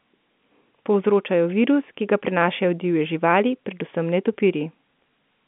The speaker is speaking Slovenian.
Povzroča jo virus, ki ga prenašajo divje živali, predvsem netopirji.